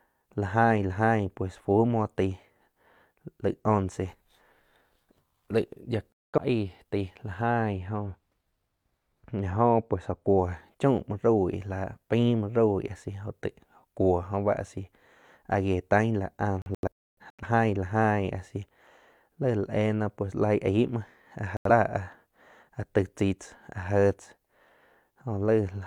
Láh aing, la aing pues fu muoh taig laig once lai, ya aig taí láh aing jóh la jo pues jo kúo chaum mhuo roig áh paim mhuo roig jo taig jo cuo báh a si áh gíe taing la gain la gain a si lai la éh noh pues laig aih muoh ja láh áh taig chai tzá jéh tzáh jo laig la